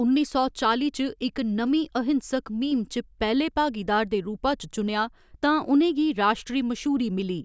उन्नी सौ चाली च इक नमीं अहिंसक म्हीम च पैह्‌‌‌ले भागीदार दे रूपा च चुनेआ तां उ'नें गी राश्ट्री मश्हूरी मिली।